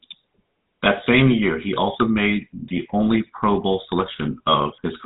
That same year, he also made the only Pro Bowl selection of his